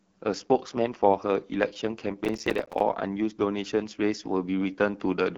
a spokesman for her election campaign said that all unused donations raised will be returned to the